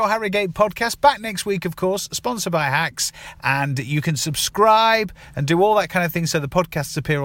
Harrogate podcast. Back next week, of course, sponsored by Hacks. And you can subscribe and do all that kind of thing so the podcasts appear